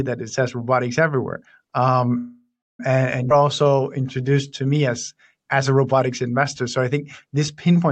that it says robotics everywhere um, and, and, also introduced to me as as a robotics investor. So I think this pinpoints